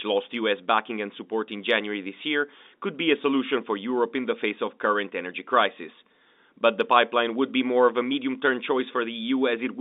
lost US backing and support in January this year, could be a solution for Europe in the face of current energy crisis. But the pipeline would be more of a medium term choice for the EU as it